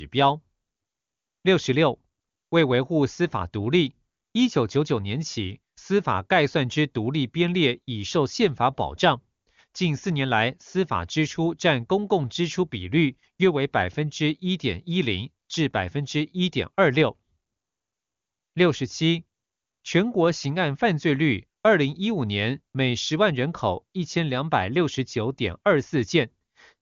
标六十六，为维护司法独立，一九九九年起，司法概算之独立编列已受宪法保障。近四年来，司法支出占公共支出比率约为百分之一点一零至百分之一点二六。六十七，全国刑案犯罪率，二零一五年每十万人口一千两百六十九点二四件。